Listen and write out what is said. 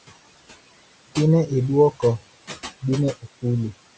dine idwoko dine ofuli?